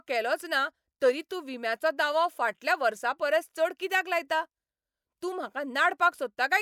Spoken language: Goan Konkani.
केलोचना तरी तूं विम्याचो दावो फाटल्या वर्सापरस चड कित्याक लायता? तूं म्हाका नाडपाक सोदता काय